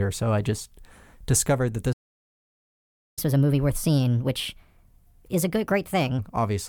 So I just discovered that this was a movie worth seeing, which is a good, great thing, obviously,